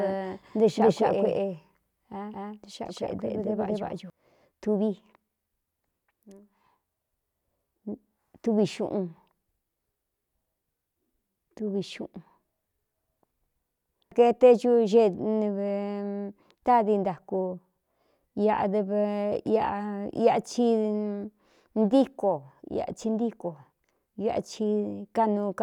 ntéé xaꞌa kuꞌe ntéé xaꞌa kueꞌe dɨv d váꞌañu tuvitvi xꞌntvi xꞌunkaete cu ev tádi ntaku ñaꞌchi ntíko ñaci ntíko ñachi kaꞌnuu